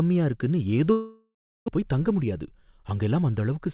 கம்மியா இருக்குனு ஏதோ போய் தங்க முடியாது, அங்கலாம் அந்த அளவுக்கு